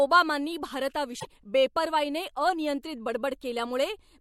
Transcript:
ओबामांनी भारताविषयी बेपर्वाईने अनियंत्रित बडबड केल्यामुळे